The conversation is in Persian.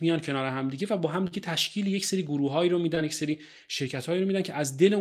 میان کنار همدیگه و با همدیگه تشکیل یک سری گروه هایی رو میدن یک سری شرکت هایی رو میدن که از دل